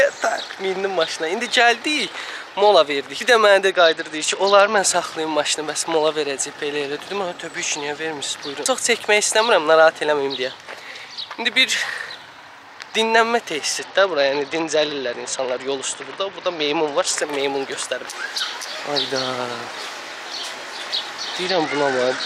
tak mindim maşına. İndi gəldik. Mola verdik. Bir də mənə də qaydırdı ki, onlar mən saxlayım maşını, bəs mola verəcək belə elə. Dedim, "Hə, təbii ki, niyə vermirsiniz? Buyurun." Çox çəkmək istəmirəm, narahat eləməyim deyə. İndi bir dinlənmə tesisidir də bura, yəni dincəlirlər insanlar yol üstü burada. Burada meymun var, sizə meymun göstərim. Ayda. Deyirəm buna bax,